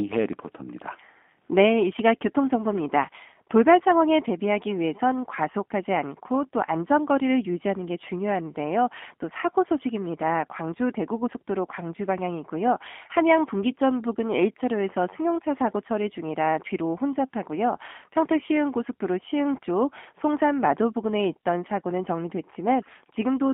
리포터입니다. 네, 이 시각 교통정보입니다. 돌발 상황에 대비하기 위해선 과속하지 않고 또 안전거리를 유지하는 게 중요한데요. 또 사고 소식입니다. 광주 대구고속도로 광주 방향이고요. 함양 분기점 부근 1차로에서 승용차 사고 처리 중이라 뒤로 혼잡하고요. 평택 시흥 고속도로 시흥 쪽 송산 마도 부근에 있던 사고는 정리됐지만 지금도